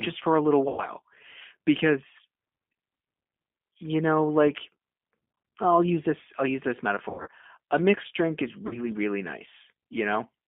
Just for a little while. Because, you know, like I'll use this, I'll use this metaphor. A mixed drink is really, really nice, you know?